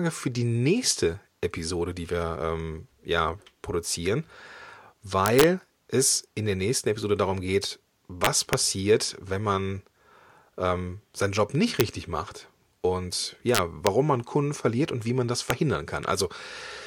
für die nächste Episode, die wir ähm, ja produzieren, weil es in der nächsten Episode darum geht, was passiert, wenn man ähm, seinen Job nicht richtig macht und ja, warum man Kunden verliert und wie man das verhindern kann. Also,